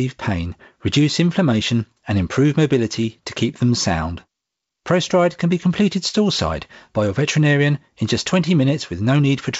relieve pain, reduce inflammation, and improve mobility to keep them sound. ProStride can be completed stallside by your veterinarian in just 20 minutes with no need for